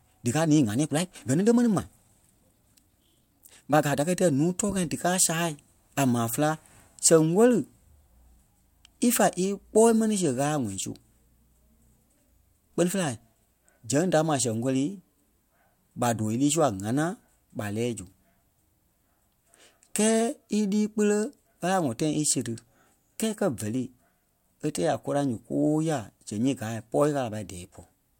díkaa ni ŋa nɛ̃ɛ kúla gɛ ni lé mɛni ma. ɓa gaa da kɛ́ díyɛ̂ núu tɔɔ ŋa díkaa sáa a maa féla sɛŋ ŋwɛli ífe íkpɔɔi mɛni síɣei Ɣâla wɔi su. Kpɛ́ni fêi la zɛŋ da kɛ̀ mai sɛŋ ŋwɛ́lii ɓa dóo ílîi su a ŋ̀anaa ɓa lɛ́ɛ zu. Kɛ́ɛ ílîi kpele Ɣâla wɔi tãi í séri kɛɛ kɛ́ fɛli e tɛɛ a koraŋ su kóyaa zɛŋ nyii káa a ípɔɔ Ɣâla a pâi dɛɛ ípɔ.